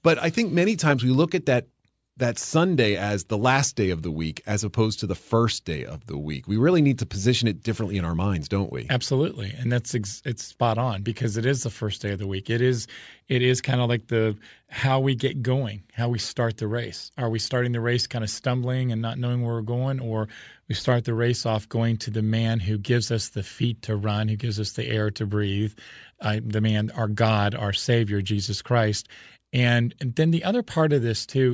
But I think many times we look at that that Sunday as the last day of the week as opposed to the first day of the week. We really need to position it differently in our minds, don't we? Absolutely. And that's ex- it's spot on because it is the first day of the week. It is it is kind of like the how we get going, how we start the race. Are we starting the race kind of stumbling and not knowing where we're going or we start the race off going to the man who gives us the feet to run, who gives us the air to breathe, uh, the man, our God, our Savior, Jesus Christ, and, and then the other part of this too